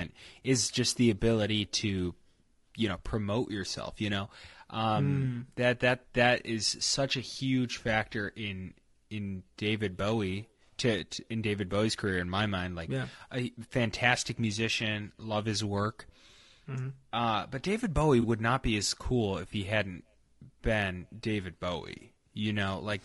is just the ability to, you know, promote yourself. You know, um, mm. that that that is such a huge factor in in David Bowie. To, to, in David Bowie's career, in my mind, like yeah. a fantastic musician, love his work. Mm-hmm. Uh, but David Bowie would not be as cool if he hadn't been David Bowie you know like